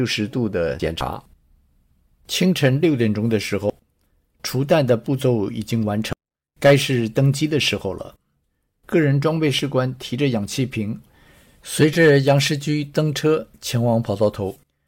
十度的检查。清晨六点钟的时候，除弹的步骤已经完成，该是登机的时候了。个人装备士官提着氧气瓶，随着杨世居登车前往跑道头。